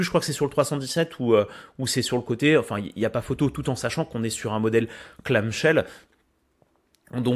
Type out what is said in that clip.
je crois que c'est sur le 317 ou, ou c'est sur le côté. Enfin, il n'y a pas photo, tout en sachant qu'on est sur un modèle clamshell. Donc